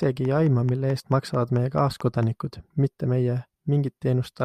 isegi ei aima, mille eest maksavad meie kaaskodanikud, mitte meie mingit teenust